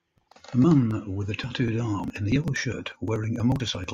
A man with a tattooed arm in a yellow shirt wearing a motorcycle